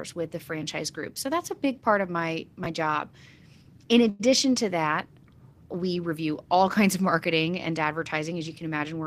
with the franchise group. So that's a big part of my my job. In addition to that, we review all kinds of marketing and advertising. As you can imagine, we're